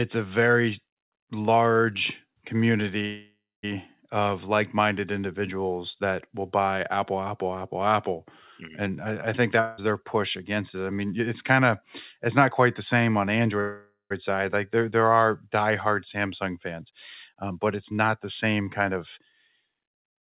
it's a very large community of like-minded individuals that will buy Apple, Apple, Apple, Apple, mm-hmm. and I, I, think that their push against it. I mean, it's kind of it's not quite the same on Android side. Like there there are die-hard Samsung fans, um, but it's not the same kind of